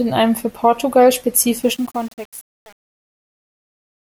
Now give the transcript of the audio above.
in einem für Portugal spezifischen Kontext statt.